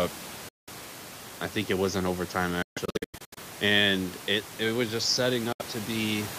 up I think it was in overtime actually, and it it was just setting up to be,